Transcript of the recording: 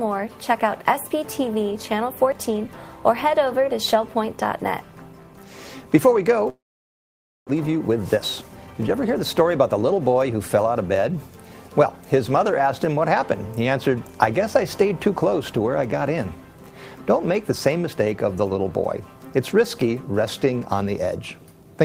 more, check out SPTV Channel 14 or head over to shellpoint.net. Before we go, leave you with this. Did you ever hear the story about the little boy who fell out of bed? Well, his mother asked him what happened. He answered, I guess I stayed too close to where I got in. Don't make the same mistake of the little boy. It's risky resting on the edge. Think